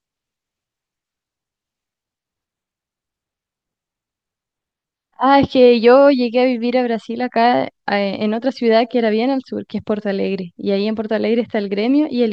Ah, es que yo llegué a vivir a Brasil acá, eh, en otra ciudad que era bien al sur, que es Porto Alegre. Y ahí en Porto Alegre está el Gremio y el